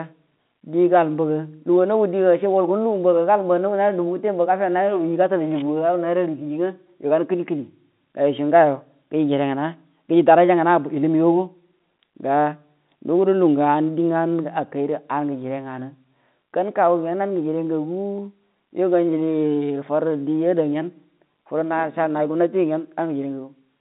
di gal mbəga luguwa nagu diga ashe wal gunu lugu mbaga gal mbaga nagu naira dubu gəte mbaga gafiyanu naira aru lingi gatal anlubuga gawunu naira aru higi nga yo gan kəli-kəli ga yosho ngayo gəji jire ngəna gəji draja ngana illə migango ga ndugudo lungə an di nga akai ah gə jire nganə gan kagu ngen angə jire ngagu yo gan ujili farrə di aida ngene a nasha nagu gumnati ngen angə